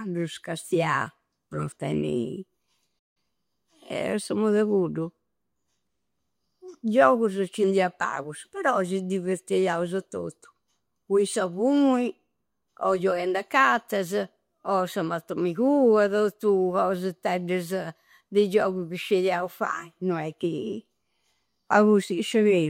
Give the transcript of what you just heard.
a dus castia pro tenni e su modu e cuddu. Giocusu ci n'dia pagusu, però si diverteiausu a tottu. Cui sa fui, o gioghendi a cattasa o sa mattu mi cuada. Tottu casattedda de i giogu ca scieau fai, no è chi. Pagu si sceberu